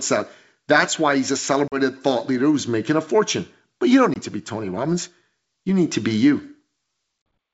out. That's why he's a celebrated thought leader who's making a fortune. But you don't need to be Tony Robbins, you need to be you.